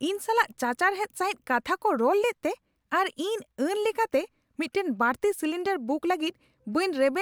ᱤᱧ ᱥᱟᱞᱟᱜ ᱪᱟᱪᱟᱨᱦᱟᱫ ᱥᱟᱹᱦᱤᱡ ᱠᱟᱛᱷᱟᱠᱚ ᱨᱚᱲ ᱞᱮᱫᱛᱮ ᱟᱨ ᱤᱧᱱ ᱟᱹᱱ ᱞᱮᱠᱟᱛᱮ ᱢᱤᱫᱴᱟᱝ ᱵᱟᱹᱲᱛᱤ ᱥᱤᱞᱤᱱᱰᱟᱨ ᱵᱩᱠ ᱞᱟᱹᱜᱤᱫ ᱵᱟᱹᱧ ᱨᱮᱵᱮᱱ